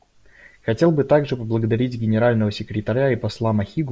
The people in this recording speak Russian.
Хотел бы также поблагодарить Генерального секретаря и посла Махигу